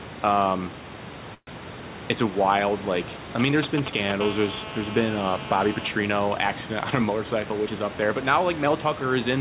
Um, it's a wild, like, I mean, there's been scandals. There's, there's been a Bobby Petrino accident on a motorcycle, which is up there. But now, like, Mel Tucker is in